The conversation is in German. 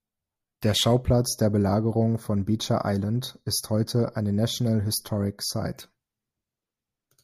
Der Schauplatz der Belagerung von Beecher Island ist heute eine National Historic Site.